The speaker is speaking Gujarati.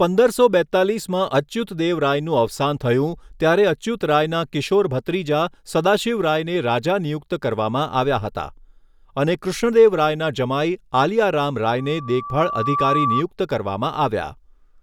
પંદરસો બેત્તાલીસમાં અચ્યુત દેવ રાયનું અવસાન થયું, ત્યારે અચ્યુત રાયના કિશોર ભત્રીજા સદાશિવ રાયને રાજા નિયુક્ત કરવામાં આવ્યા હતા, અને કૃષ્ણદેવ રાયના જમાઈ આલિયા રામ રાયને દેખભાળ અધિકારી નિયુક્ત કરવામાં આવ્યા.